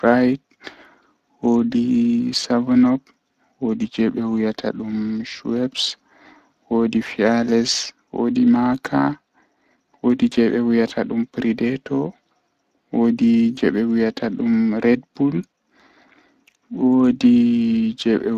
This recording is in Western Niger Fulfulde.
Woodi nyende feere himbe hefti kubliwol jei mabbititta hala dammugal jei kupli fuu, Be yahi be yecci lamdo wuro lamdo wee be waddina mo kubliwol man ashe woodi suudu feere suudu man don hebbini be ceede jawee moimoy lamdo man sei yahi mabbiti dammugal man nasti hoosi ceede jawe moimoy jei nder saare man fuu, Owari o sassahi himbe wuro man ohokkibe ceede, Omahini be ci'e kala mo wala kare fuu osonni dum kare